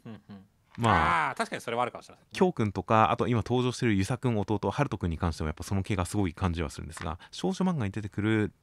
まああ、確かにそれはあるかもしれない、ね。京君とか、あと今登場してる遊佐君、弟、春く君に関しても、やっぱその毛がすごい感じはするんですが、少女漫画に出てくる